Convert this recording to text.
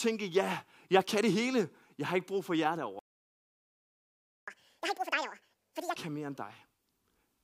tænke, ja, jeg kan det hele. Jeg har ikke brug for jer derovre. Jeg har ikke brug for dig derovre. Fordi jeg kan mere end dig.